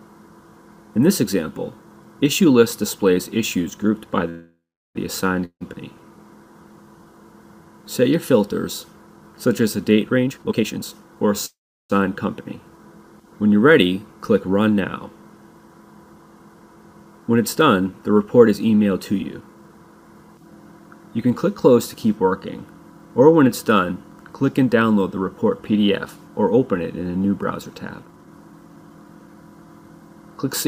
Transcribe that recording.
In this example, issue list displays issues grouped by the assigned company. Set your filters, such as a date range, locations, or assigned company. When you're ready, click Run Now. When it's done, the report is emailed to you. You can click close to keep working, or when it's done, click and download the report PDF or open it in a new browser tab. Click